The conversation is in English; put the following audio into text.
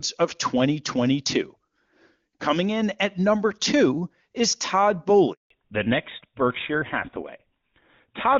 of 2022. Coming in at number two is Todd Boehly, the next Berkshire Hathaway. Todd